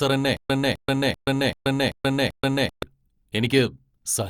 എന്നെ എനിക്ക്